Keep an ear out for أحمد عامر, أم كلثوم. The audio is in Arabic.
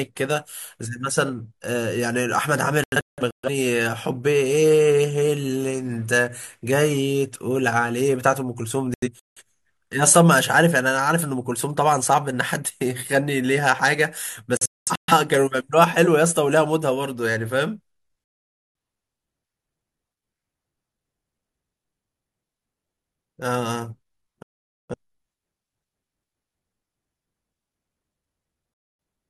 كده زي مثلا آه يعني احمد عامر ده كان مغني حب ايه اللي انت جاي تقول عليه بتاعت ام كلثوم دي يا اسطى مش عارف يعني انا عارف ان ام كلثوم طبعا صعب ان حد يغني ليها حاجه بس بصراحه كانوا بيعملوها حلو يا اسطى وليها مودها برضه يعني فاهم اه اه